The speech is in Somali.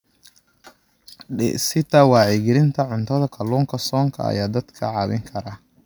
Dhisidda Wacyigelinta Cuntada Kalluunka Soonka ayaa dadka caawin kara.